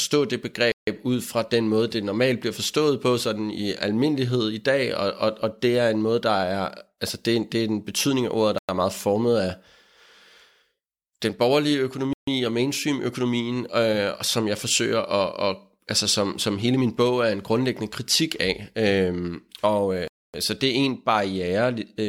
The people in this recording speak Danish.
forstå det begreb ud fra den måde, det normalt bliver forstået på, sådan i almindelighed i dag, og, og, og det er en måde, der er, altså det er, det er en betydning af ordet, der er meget formet af den borgerlige økonomi og mainstream-økonomien, øh, som jeg forsøger at, at altså som, som hele min bog er en grundlæggende kritik af. Øh, og øh, så det er en barriere,